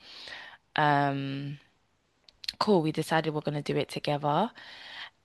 Um, cool, we decided we're gonna do it together,